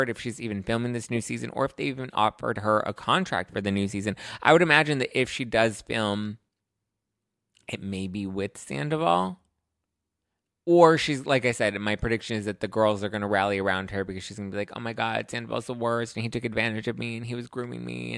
if she's even filming this new season or if they even offered her a contract for the new season. I would imagine that if she does film, it may be with Sandoval or she's like I said, my prediction is that the girls are going to rally around her because she's going to be like, "Oh my God, Sandoval's the worst, and he took advantage of me, and he was grooming me,"